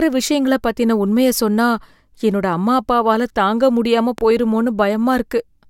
விஷயங்கள பத்தின உண்மைய சொன்னா என்னோட அம்மா அப்பாவால தாங்க முடியாம போயிருமோனு பயமா இருக்கு.